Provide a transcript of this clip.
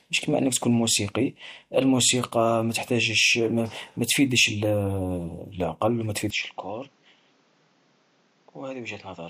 مش كيما انك تكون موسيقي، الموسيقى ماتحتاجش متفيدش العقل متفيدش الكور. وهذي وجهة